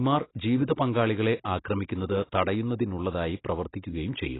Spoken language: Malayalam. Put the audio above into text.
ഐമാര് ജീവിതപങ്കാളികളെ ആക്രമിക്കുന്നത് തടയുന്നതിനുള്ളതായി പ്രവര്ത്തിക്കുകയും ചെയ്യും.